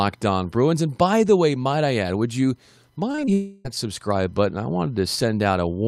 Locked On Bruins. And by the way, might I add, would you mind that subscribe button? I wanted to send out a